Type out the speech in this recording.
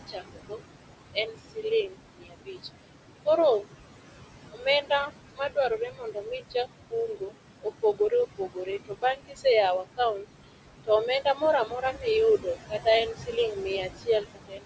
chako go en siling mia abich. Koro omenda madwarore mondo mi ichak kungo opogore opogore .To bang' kiseyawo akaunt to omeda moramora miyudo kata en siling mia achiel, kata en